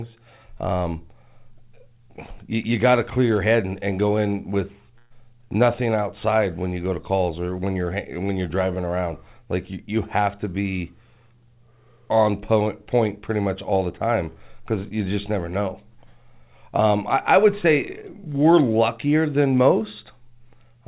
Um, you, you got to clear your head and, and, go in with nothing outside when you go to calls or when you're when you're driving around. Like you, you have to be on point, point pretty much all the time because you just never know. Um, I, I, would say we're luckier than most.